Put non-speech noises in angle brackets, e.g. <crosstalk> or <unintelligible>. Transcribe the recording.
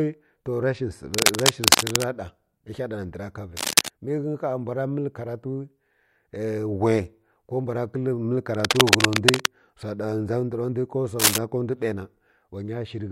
vi to rashin rashin shir ra ɗa tə ghə aɗa ndəri ka vi mə gha mbw ra mə karatu wa whai ko mbw ra ghə da ndw wsa <unintelligible> wa nya shir ghə